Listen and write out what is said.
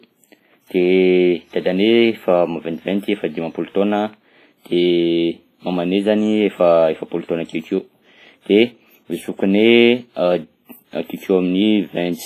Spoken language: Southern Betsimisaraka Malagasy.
de dadanay efa maventiventy efa dimampolo taona de mamanay zany efa efapolo taona akeokeo de zokinay a- akeokeo amin'ny vingt